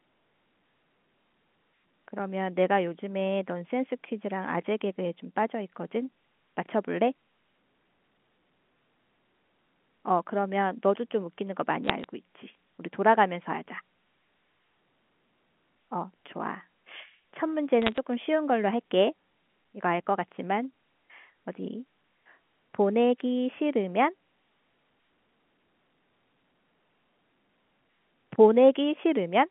그러면 내가 요즘에 넌센스 퀴즈랑 아재 개그에 좀 빠져 있거든? 맞춰볼래? 어, 그러면 너도 좀 웃기는 거 많이 알고 있지? 우리 돌아가면서 하자. 어, 좋아. 첫 문제는 조금 쉬운 걸로 할게. 이거 알 것 같지만, 어디? 보내기 싫으면? 보내기 싫으면?